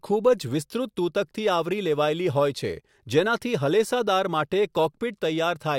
ખૂબ જ વિસ્તૃત તૂતકથી આવરી લેવાયેલી હોય છે જેનાથી હલેસાદાર માટે 'કૉકપિટ' તૈયાર થાય